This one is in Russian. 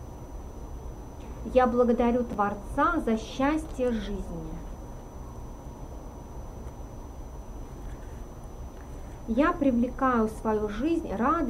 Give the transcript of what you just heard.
Я благодарю Творца за счастье жизни. Я привлекаю в свою жизнь радость,